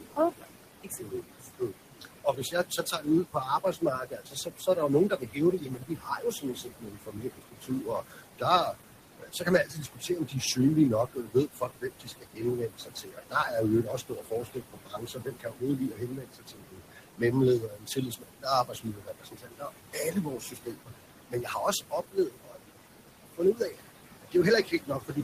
røde blok, mm. eksempelvis. Mm. Mm. Og hvis jeg så tager det ud på arbejdsmarkedet, altså, så, så er der jo nogen, der vil hæve det. Jamen, vi har jo sådan set nogle formelle strukturer. Der, øh, så kan man altid diskutere, om de er synlige nok. Øh, ved folk, hvem de skal henvende sig til? Og der er jo et også stor forskel på brancher. Hvem kan overhovedet lide at henvende sig til en mellemleder, en tillidsmand, en arbejdsmiljørepræsentant? Der er alle vores systemer. Men jeg har også oplevet, og, eller fundet ud af, at, at det er jo heller ikke helt nok, fordi det er jo